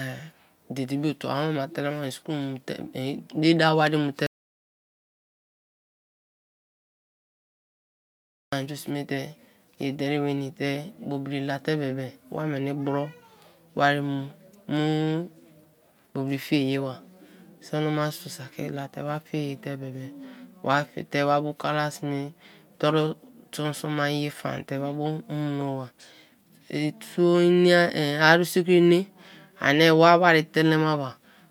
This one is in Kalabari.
de bio awoma telemate diri dawo wari mu te anju sme te ye deri nwenii to be bri la te be be wa meni bro wari mu mu bobri fie ye ba sonoma so saki late wa fie ye te be be wa fe te wa bo kala sme toru toonson ma ye ye fam te wa bo monoba; aru sikri ene ani wa wari telema ba,